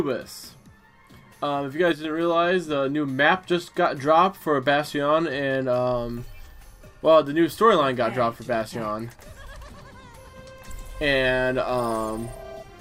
Anubis. Um, if you guys didn't realize, the new map just got dropped for Bastion, and, um, well, the new storyline got dropped for Bastion. And, um,